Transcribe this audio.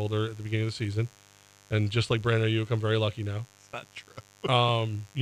shoulder at the beginning of the season, and just like Brandon you come very lucky now. It's not true. um, you